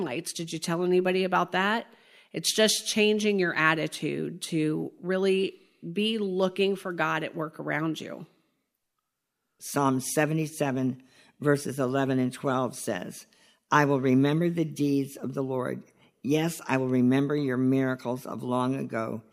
lights, did you tell anybody about that? It's just changing your attitude to really be looking for God at work around you. Psalm 77, verses 11 and 12 says, I will remember the deeds of the Lord. Yes, I will remember your miracles of long ago.